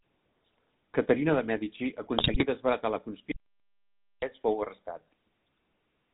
Caterina de Mèdici aconseguí desbaratar la conspiració Francesc fou arrestar.